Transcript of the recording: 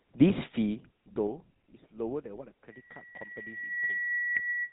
this fee though is lower than what the credit card companies impose